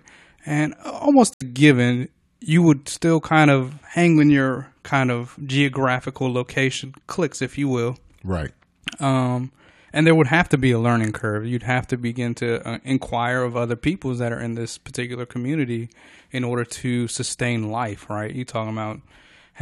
And almost given, you would still kind of hang in your kind of geographical location cliques, if you will, Right. Um, and there would have to be a learning curve. You'd have to begin to uh, inquire of other peoples that are in this particular community in order to sustain life, right? You're talking about